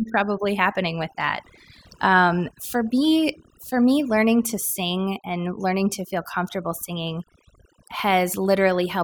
probably happening with that. Um, for me, for me, learning to sing and learning to feel comfortable singing has literally helped